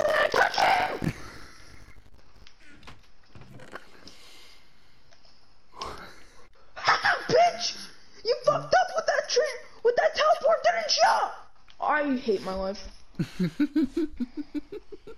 when I touch him! bitch! You fucked up with that tree, with that teleport, didn't ya? I hate my life.